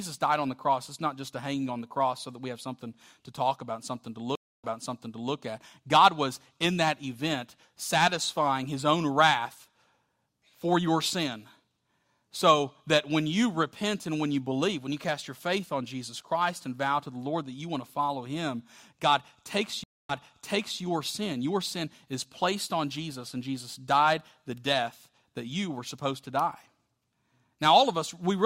Jesus died on the cross, it's not just a hanging on the cross so that we have something to talk about, something to look at. God was in that event satisfying his own wrath for your sin so that when you repent and when you believe, when you cast your faith on Jesus Christ and vow to the Lord that you want to follow him, God takes your sin. Your sin is placed on Jesus, and Jesus died the death that you were supposed to die. Now, all of us, we